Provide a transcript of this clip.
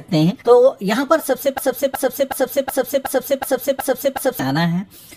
सकते हैं तो यहाँ पर सबसे आना है